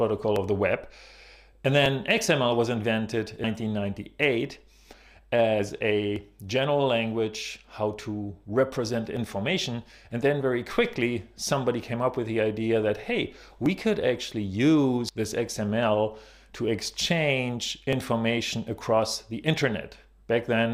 protocol of the web. And then XML was invented in 1998 as a general language how to represent information. And then very quickly, somebody came up with the idea that, hey, we could actually use this XML to exchange information across the internet. Back then,